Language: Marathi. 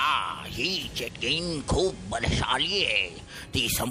ही चेटकीन खूप बलशाली आहे ती संपूर्ण